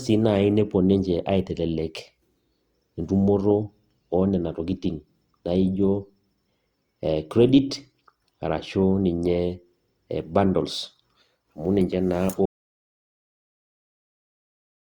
sii naaji nepuo ninche aitelelek entumoto onena tokitin, naijo credit arashu ninye bundles amuu ninche naake